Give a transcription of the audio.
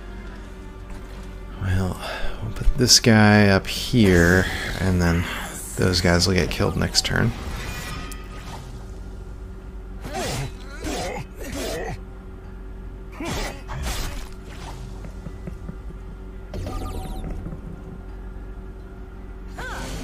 this guy up here, and then those guys will get killed next turn.